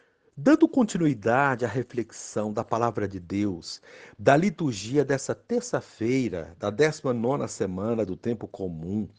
Dando continuidade à reflexão da palavra de Deus, da liturgia dessa terça-feira, da 19 semana do tempo comum,